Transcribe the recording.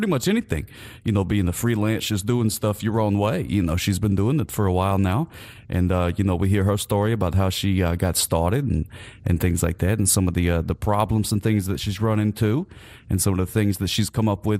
much anything, you know, being a freelance, just doing stuff your own way. You know, she's been doing it for a while now, and uh, you know we hear her story about how she uh, got started and and things like that, and some of the uh, the problems and things that she's run into, and some of the things that she's come up with